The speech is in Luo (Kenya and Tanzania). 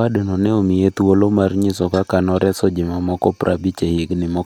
Awardno ne omiye thuolo mar nyiso kaka noreso ji mamoko prabich e higni